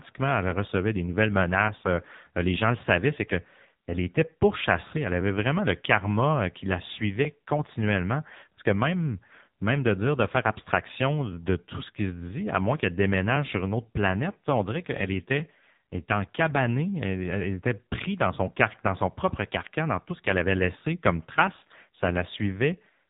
automatiquement, elle recevait des nouvelles menaces. Euh, les gens le savaient, c'est que elle était pourchassée. Elle avait vraiment le karma euh, qui la suivait continuellement. Parce que même, même de dire de faire abstraction de tout ce qui se dit, à moins qu'elle déménage sur une autre planète, on dirait qu'elle était étant cabanée, elle, était prise dans son, propre carcan, dans tout ce qu'elle avait laissé comme trace. Ça la suivait